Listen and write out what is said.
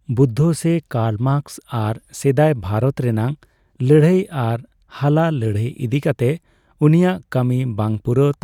ᱵᱩᱫᱽᱫᱷᱚ ᱥᱮ Karl Marx ᱟᱨ ᱥᱮᱫᱟᱭ ᱵᱷᱟᱨᱚᱛ ᱨᱮᱱᱟᱜ ᱞᱟᱹᱲᱦᱟᱹᱭ ᱟᱨ ᱦᱟᱞᱟ ᱞᱟᱹᱲᱦᱟᱹᱭ ᱤᱫᱤ ᱠᱟᱛᱮ ᱩᱱᱤᱭᱟᱜ ᱠᱟᱹᱢᱤ ᱵᱟᱝ ᱯᱩᱨᱟᱹᱣ